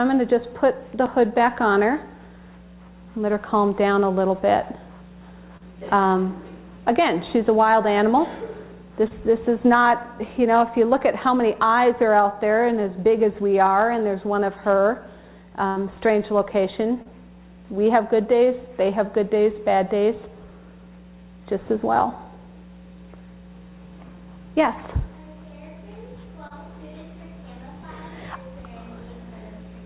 I'm going to just put the hood back on her let her calm down a little bit. Um, again, she's a wild animal. This, this is not, you know, if you look at how many eyes are out there and as big as we are, and there's one of her, um, strange location. We have good days, they have good days, bad days, just as well. Yes?